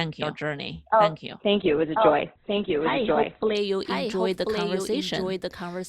you. your journey thank you oh thank you it was a joy hi hopefully you enjoyed the conversation